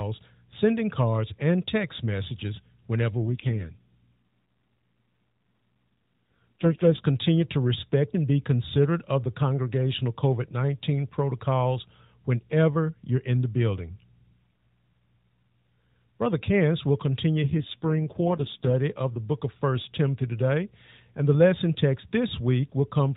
sending cards, and text messages whenever we can. Church, let's continue to respect and be considerate of the congregational COVID 19 protocols whenever you're in the building. Brother Cairns will continue his spring quarter study of the book of 1 Timothy today, and the lesson text this week will come